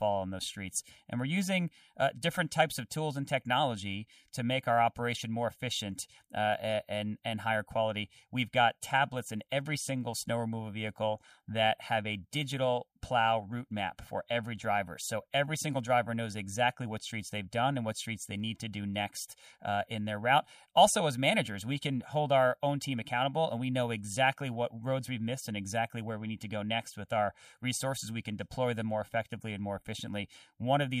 fall on those streets, and we're using uh, different types of tools and technology to make our operation more efficient uh, and and higher quality. We've got tablets in every single snow removal vehicle that have a digital plow route map for every driver. So every single driver knows exactly what streets they've done and what streets they need to do next uh, in their route. Also, as managers, we can hold our own team accountable and we know exactly what roads we've missed and exactly where we need to go next with our resources. We can deploy them more effectively and more efficiently. One of these